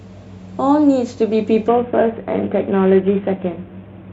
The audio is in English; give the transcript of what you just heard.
all needs to be people first and technology second